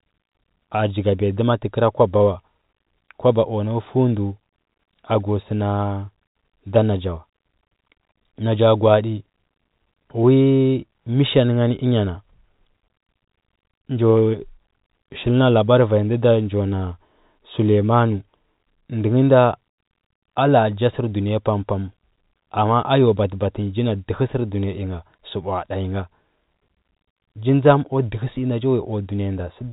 Jigabiya dima kɚra kiuaba wa kwaba o nau fu ndɚ a gwo sɚ na da na ja wa na ja gwa, aɗi, wi- mission gani ɚnyana njo shilna labar njo na sulemanu ndɚ ngɚ nda a lara ɗi ja sɚr dunɚ ya pam pamu amma a yo babɚ batɚ ji naa dɚhɚ sɚr dunɚya sɚu mbwaɗa ngɚ ngha ji dȝam o dɚhɚ sɚ ina jo uya o dunɚya nɚ sɚ nda